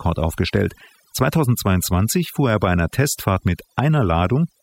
aufgestellt. 2022 fuhr er bei einer Testfahrt mit einer Ladung